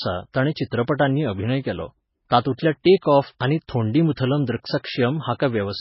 ताणें चार चित्रपटांनी अभिनय केलो, तातूंतल्या टेक ऑफ आनी थोंडीमुथलम दृक्सक्षीयम हाका